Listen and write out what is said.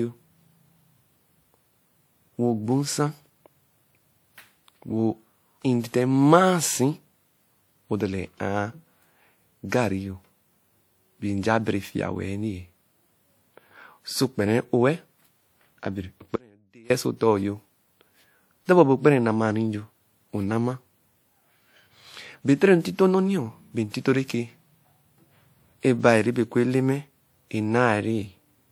yo, wɛ ogbo nsa wɛ i-i ntite mmasi wɛ odala ɛ-aa garri yo. Bɛ nja abɛrɛ fia wẹ-ɛ ri-ɛ sɔ okpara e-oie, abɛ okpara ɔsɔ otor yo. dobor bɛ okpara e namaa ri yo, onama. Bẹ toro ntito noni-or bɛ ntito rɛ kɛ ebai nebe oku Eleme nenaari-ẹ.